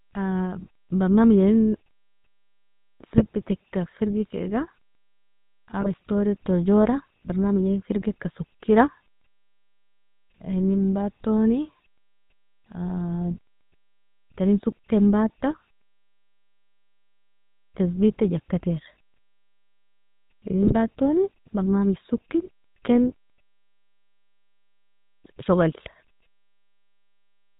barnamij ein sibitika firgikaiga, app stori torjora barnamij ein firgika sokira, eninbatoni tarin soken bata tasbita jakatera, eninbatoni barnamij soken ken shogal